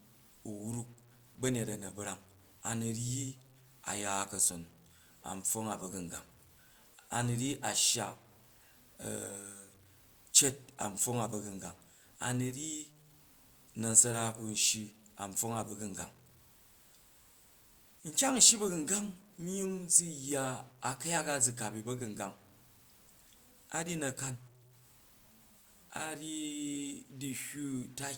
u wruk ba̱nyet a na̱ brang a nu ryyi aya ka̱son an pfwonga ba̱gungang, a nu ryyi ashya a at an pfwong a ba̱gungang, a nu ryyi nasara ku n shyi an pfwong a ba̱gungang. Nkyong n shyi ba̱gungang myimm gu yya a ku̱yak a zu kap ni ba̱gungang, ryi na̱kan, aryy du̱hyyu taki,